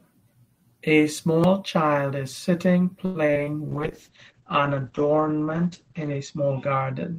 A small child is sitting playing with an adornment in a small garden.